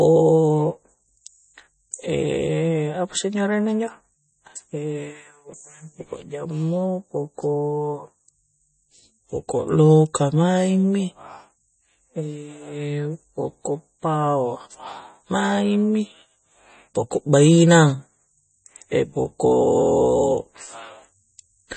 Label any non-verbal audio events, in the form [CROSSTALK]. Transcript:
poko' [HESITATION] apasse injo arenna injo [HESITATION] maing poko'jammu poko'-poko' loka maing mi [HESITATION] poko' pao maingmi poko' bainang [HESITATION] poko'